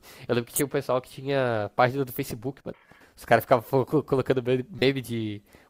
Eu lembro que tinha o um pessoal que tinha página do Facebook, mano. Os caras ficavam co- colocando meme de